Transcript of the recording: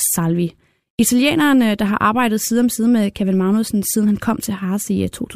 Salvi. Italieneren, der har arbejdet side om side med Kevin Magnussen, siden han kom til Haas i